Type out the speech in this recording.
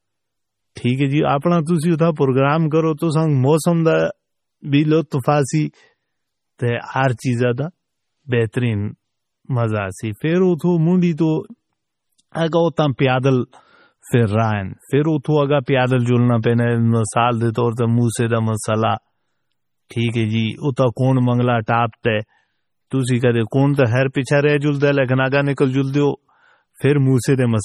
ٹھیک ہے جی آپنا تسی ادھا پروگرام کرو تسان موسم دا بھی لو تفاصی تے ہر چیز دا بہترین مزہ سی۔ پھر اتھو مندی توں اک اوتھاں پیادل پھیر رہے ہیں، پھر اتھو اگہ پیادل جولنا پینا ہے سال دے طور تے موسیٰ دا مسئلہ ٹھیک ہے جی۔ اتھا کون منگلا ٹاپ تے تسی کدے کون تا ہر پچھے رہ جندے لیکن آگہ نکل جندے ہو۔ پھر موسیٰ دے